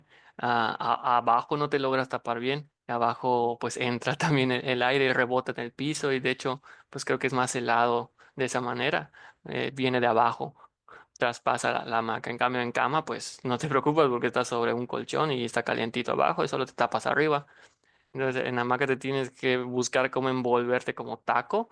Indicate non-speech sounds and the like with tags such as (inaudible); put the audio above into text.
ah, a- abajo no te logras tapar bien. y Abajo pues entra (laughs) también el, el aire y rebota en el piso y de hecho pues creo que es más helado de esa manera, eh, viene de abajo. traspasa la, la hamaca. En cambio, en cama, pues no te preocupas porque estás sobre un colchón y está calientito abajo y solo te tapas arriba. Entonces, en hamaca te tienes que buscar cómo envolverte como taco